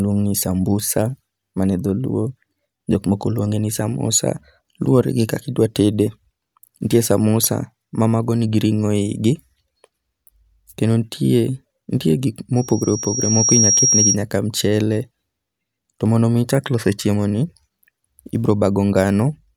ni sambusa mano e dholuo jok moko luonge ni samusa. Luwore gi kaka idwa tede. Nitie samusa ma mago nigi ring'o e yigi. Kendo nitie nitie gik mopogore opogore. Moko inyaket ne gi nyaka mchele. To mondo mi ichak loso chiemo ni, ibiro bago ngano,